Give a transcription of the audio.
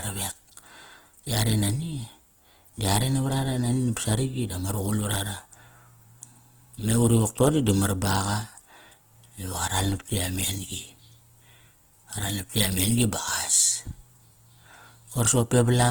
ravek. Yare nani di are navarara nani nap saragi dama ruqul varara. Me va uri wok toqori di mar baqaqa. Iva qa ral nap yey amen-gi. Qa ral nap yey amen-gi ba qas. Koir soqop e valam.